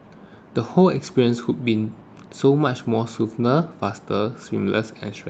the whole experience would be so much more smoother faster seamless and stress